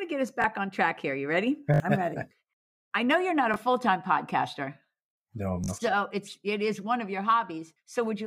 to get us back on track here. You ready? I'm ready. I know you're not a full time podcaster. No, I'm not. So it's it is one of your hobbies. So would you